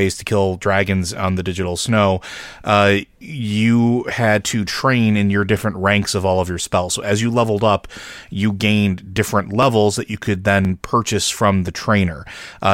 ways to kill dragons on the digital snow, uh, you had to train in your different ranks of all of your spells. So as you leveled up, you gained different levels that you could then purchase from the trainer. Uh,